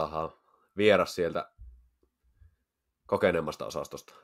saadaan vieras sieltä kokeneemmasta osastosta